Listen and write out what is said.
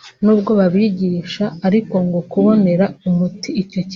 n’ubwo babigisha ariko ngo kubonera umuti icyo